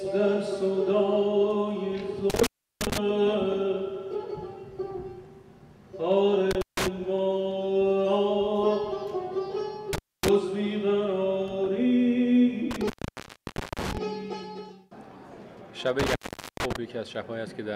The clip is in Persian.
در صدای کار ما جز بیقراری شب یکی از شبهایی است که در